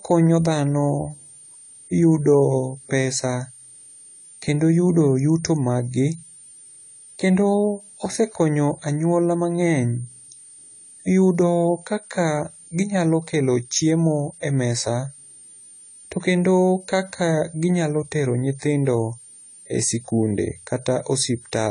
konyo dhano yudo pesa. Kendo yudo yuto maggi. Kendo osekonyo anyuola mang'eny yudo kaka ginyalo kelo chiemo e mesa. To kendo kaka ginyalo tero nyithindo e sikunde kata osiptal.